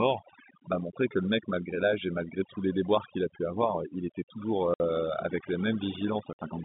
mort m'a montré que le mec, malgré l'âge et malgré tous les déboires qu'il a pu avoir, il était toujours avec la même vigilance à 50